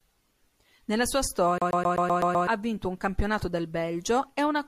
Nella sua storia ha vinto un campionato del Belgio e una